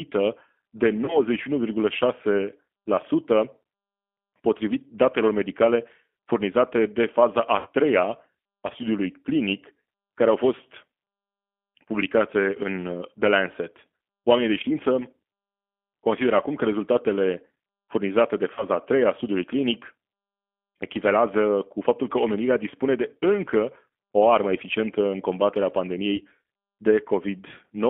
de 91,6% potrivit datelor medicale furnizate de faza a treia a studiului clinic, care au fost publicate în uh, The Lancet. Oamenii de știință consideră acum că rezultatele furnizate de faza a treia a studiului clinic echivelează cu faptul că omenirea dispune de încă o armă eficientă în combaterea pandemiei de COVID-19.